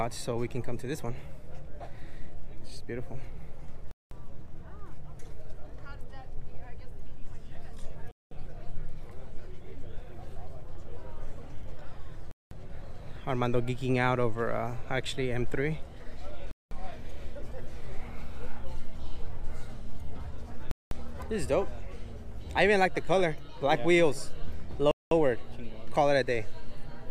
lots so we can come to this one it's just beautiful Armando geeking out over uh, actually M3 This is dope. I even like the color. Black yeah. wheels, lowered. Call it a day.